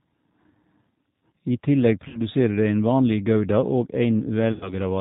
I tillegg produserer dei ein vanleg gouda, og ein vellagra